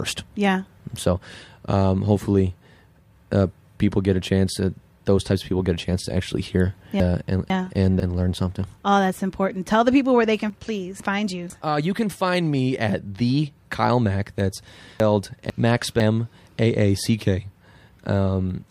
Yeah. So, um, hopefully, uh, people get a chance to those types of people get a chance to actually hear yeah and uh, and, and learn something oh that's important tell the people where they can find you please uh, you can find me at the kyle maack that's mack spelled m a A C K. Um,